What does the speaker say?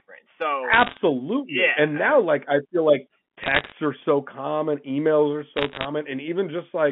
different. So absolutely. Yeah. And now like I feel like texts are so common, emails are so common, and even just like,